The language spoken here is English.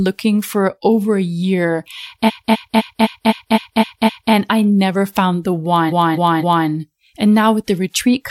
looking for over a year and I never found the one. And now with the retreat